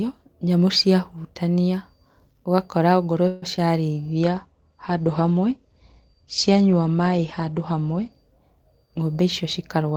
nyamũ ciahutania. Ũgakora ongorwo cirarĩithio handũ hamwe, cianyua maĩ handũ hamwe ng'ombe icio cikarwara